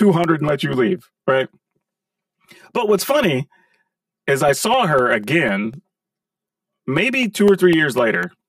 200 and let you leave, right? But what's funny is I saw her again, maybe two or three years later,